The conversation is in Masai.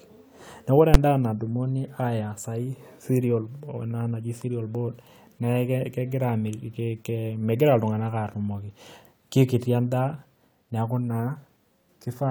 neeku ore enaa nadumunu asioki naa sirial bold kikti edaa neeku naa, kifaa